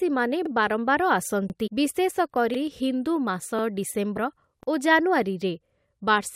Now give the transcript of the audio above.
ବାରମ୍ବାର ଆସନ୍ତି, ବିଶେଷକରି ହିନ୍ଦୁ ମାସ ଡିସେମ୍ବର ଓ ଜାନୁଆରୀରେ ବାର୍ଷିକ